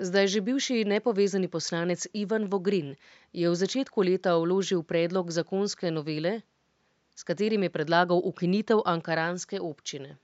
Zdaj že bivši nepovezani poslanec Ivan Vogrin je v začetku leta vložil predlog zakonske novele, s katerim je predlagal ukinitev ankaranske občine.